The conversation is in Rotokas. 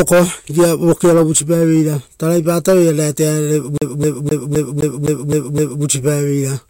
iria vokiaro vusi paeveira, taraipatai osia aviaviarare vusi paeveira.